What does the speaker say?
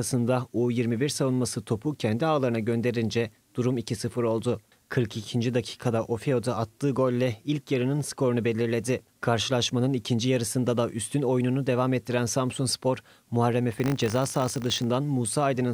ortasında U21 savunması topu kendi ağlarına gönderince Durum 2-0 oldu. 42. dakikada Ofeo'da attığı golle ilk yarının skorunu belirledi. Karşılaşmanın ikinci yarısında da üstün oyununu devam ettiren Samsun Spor, Muharrem Efe'nin ceza sahası dışından Musa Aydın'ın